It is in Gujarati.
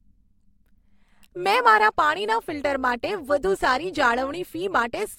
મેં મારા પાણીના ફિલ્ટર માટે વધુ સારી જાળવણી ફી માટે